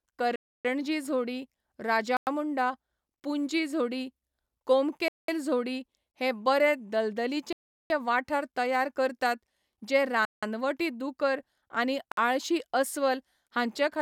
करणजी झोडी, राजामुंडा, पुंजी झोडी, कोमकेल झोडी हे बरे दलदलीचे वाठार तयार करतात जे रानवटी दुकर आनी आळशी अस्वल हांचेखातीर